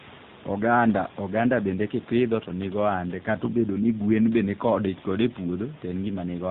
Oganda, oganda bende kipidho to nigo hande, kata obedo ni gwen be nikode e puodho, to en gima ni